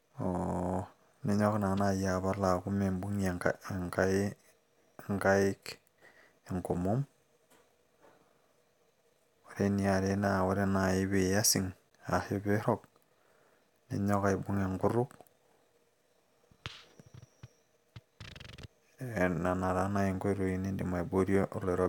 oo ninyok naa naaji apal aaku mimbung'ie inkaik enkomom ore eniare naa ore naaji piiyasing ashu piirrok ninyok aibung enkutuk nena taa naaji inkoitoi nindim aiboorie oloirobi